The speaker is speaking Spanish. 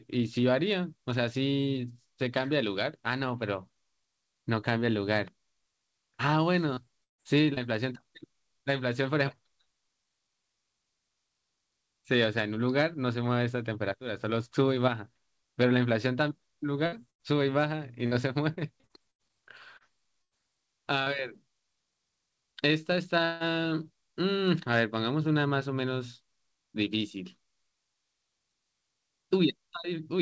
y sí varía, o sea, sí se cambia de lugar. Ah, no, pero no cambia el lugar. Ah, bueno, sí, la inflación, la inflación, por ejemplo, sí, o sea, en un lugar no se mueve esa temperatura, solo sube y baja, pero la inflación también en un lugar sube y baja y no se mueve. A ver, esta está, mm, a ver, pongamos una más o menos difícil. Uy, está,